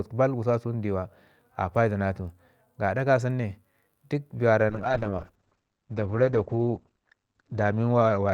tuku baal gusku kasau ndiwa a paida na atu. Gaɗa ka sunu ne duk bee wara nən a dlama da vəra da kunu damin wa- wa-